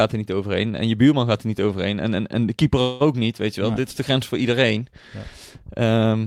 gaat er niet overheen en je buurman gaat er niet overheen en, en, en de keeper ook niet, weet je wel. Dit is de grens voor iedereen. Ja. Um,